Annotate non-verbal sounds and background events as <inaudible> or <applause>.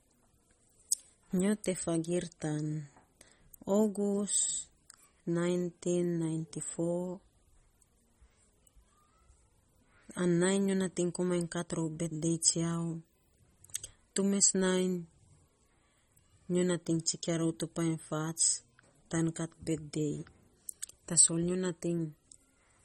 <noise> nyo te fagiir tan ogus naintin nainti fo an nainy nyo nating komainy kat rou betdei tsiau tu mas nainy nyo nating tsikia rou ta pain fats, tan at bet dei. Tasol nyo nating